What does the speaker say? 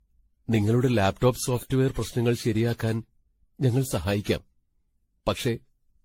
നിങ്ങളുടെ laptop software പ്രശ്നങ്ങൾ ശരിയാക്കാൻ ഞങ്ങൾ സഹായിക്കാം , പക്ഷേ